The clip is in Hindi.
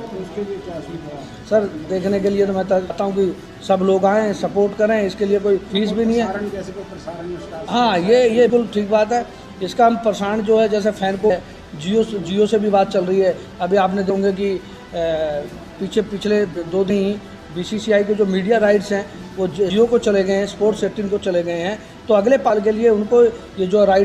सर देखने के लिए तो मैं तो चाहता हूँ कि सब लोग आएँ सपोर्ट करें इसके लिए कोई फीस भी नहीं है हाँ ये ये बिल्कुल ठीक बात है इसका हम प्रसारण जो है जैसे फैन कोड है जियो जियो से भी बात चल रही है अभी आपने देखे होंगे कि पीछे पिछले दो दिन ही बीसीसीआई के जो मीडिया राइट्स हैं वो जियो को चले गए हैं स्पोर्ट्स एटीन को चले गए हैं तो अगले साल के लिए उनको ये जो राइट्स